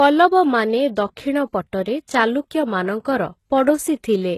ପଲ୍ଲବମାନେ ଦକ୍ଷିଣ ପଟରେ ଚାଲୁକ୍ୟମାନଙ୍କର ପଡ଼ୋଶୀ ଥିଲେ ।